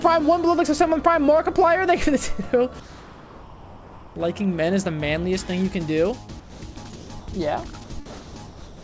Prime, One Blood links the 7 on Prime, Markiplier they can do. Liking men is the manliest thing you can do? Yeah.